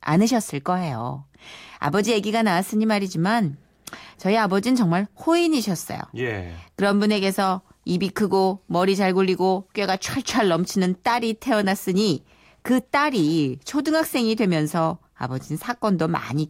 않으셨을 거예요. 아버지 얘기가 나왔으니 말이지만 저희 아버진 정말 호인이셨어요. 예. 그런 분에게서 입이 크고 머리 잘 굴리고 꾀가 찰찰 넘치는 딸이 태어났으니 그 딸이 초등학생이 되면서 아버진 사건도 많이